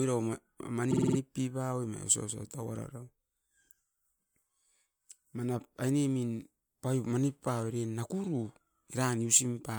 nuira oma ma manit pipa oima osa osa tauara ran. Manap ainemin paiop mani pau'rian nakuru. Eran usim